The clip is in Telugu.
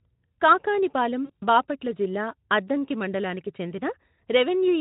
కాకానిపాలెం బాపట్ల జిల్లా అద్దంకి మండలానికి చెందిన రెెవెన్యూయేతర